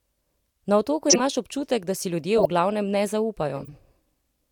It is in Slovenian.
Na Otoku imaš občutek, da si ljudje v glavnem ne zaupajo.